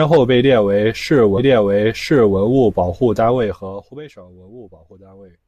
后被列为市文物保护单位和湖北省文物保护单位。